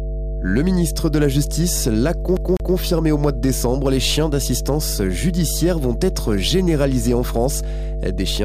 Le ministre de la Justice l'a confirmé au mois de décembre, les chiens d'assistance judiciaire vont être généralisés en France. Des chiens